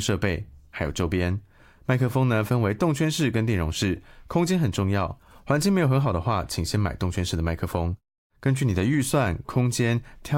设备，还有周边。麦克风呢，分为动圈式跟电容式。空间很重要，环境没有很好的话，请先买动圈式的麦克风。根据你的预算、空间，挑